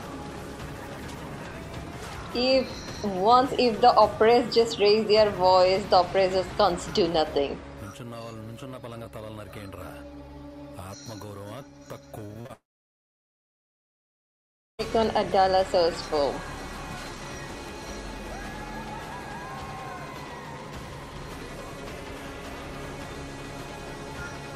If once if the oppressed just raise their voice, the oppressors can't do nothing. Srikanth Addala source for.